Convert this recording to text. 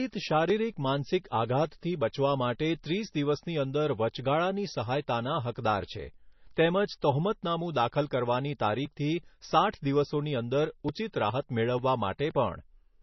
શારીરિક, માનસિક આઘાતથી બચવા માટે ત્રીસ દિવસની અંદર વચગાળાની સહાયતાનાં હકદાર છે. તેમજ તહોમતનામું દાખલ કરવાની તારીખથી સાઈઠ દિવસોની અંદર ઉચિત રાહત મેળવવા માટે પણ.